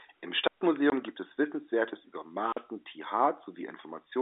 Im Stadtmuseum gibt es Wissenswertes über Maarten ’t Hart sowie Informationen